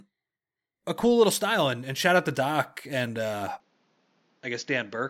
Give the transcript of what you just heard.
a cool little style, and, and shout out to Doc and uh, I guess Dan Burke